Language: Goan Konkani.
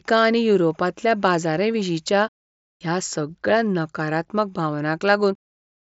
आनी युरोपांतल्या बाजाराविशींच्या ह्या सगळ्या नकारात्मक भावनांक लागून